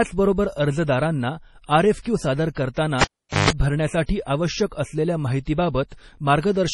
त्याचबरोबर अर्जदारांना आऱएफक्यू सादर करताना त्यात भरण्यासाठी आवश्यक असलेल्या माहितीबाबत मार्गदर्शन